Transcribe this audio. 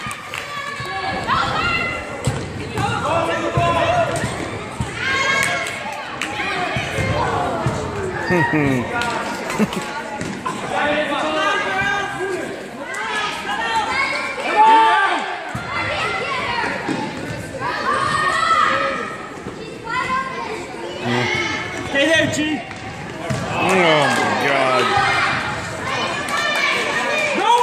Hey there, G! Oh my god.